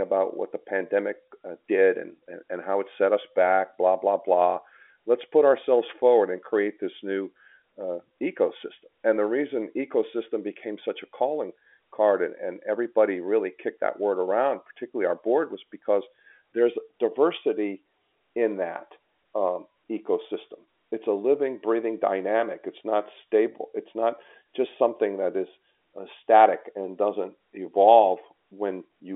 about what the pandemic uh, did and, and, and how it set us back, blah, blah, blah. Let's put ourselves forward and create this new uh, ecosystem. And the reason ecosystem became such a calling card and, and everybody really kicked that word around, particularly our board, was because there's diversity in that um, ecosystem it's a living, breathing dynamic. It's not stable. It's not just something that is uh, static and doesn't evolve when you